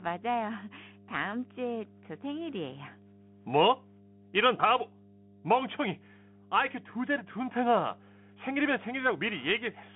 맞아요. 다음 주에 저 생일이에요. 뭐? 이런 바보 멍청이 아이큐 두 자리 둔탱아 생일이면 생일이라고 미리 얘기를